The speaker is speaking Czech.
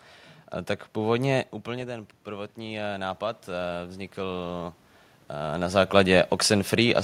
Tak původně úplně ten prvotní eh, nápad eh, vznikl eh, na základě Oxenfree a